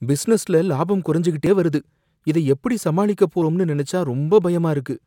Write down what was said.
பிசினஸ்ல லாபம் குறைஞ்சுக்கிட்டே வருது, இதை எப்படி சமாளிக்கப் போறோம்னு நினைச்சா ரொம்ப பயமா இருக்கு.